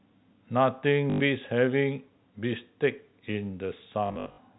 nothing beats having bistake in the summer